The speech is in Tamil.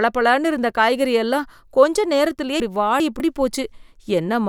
பளபளனு இருந்த காய்கறி எல்லாம் கொஞ்ச நேரத்துலையே இப்படி வாடி போச்சு, என்ன